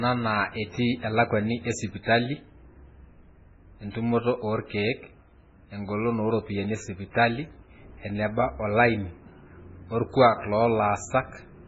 naa etii elakwani esipitali, entumoto oorkeek, eng'olon ooropiyiani esipitali, eneba olaini, orkuaak loolaasak,